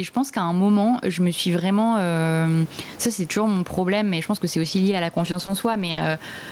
je pense qu'à un moment, je me suis vraiment. Euh, ça, c'est toujours mon problème, mais je pense que c'est aussi lié à la confiance en soi. Mais euh,